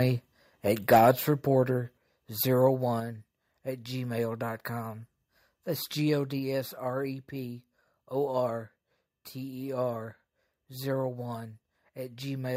me at godsreporter01 at gmail.com. That's G O D S R E P O R T E R 01 at